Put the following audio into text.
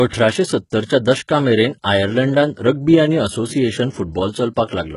अठराशे सत्तरच्या दशकामेरेन आयर्लंडांत रग्बी आनी असोसिएशन फुटबॉल चलपाक लागलो.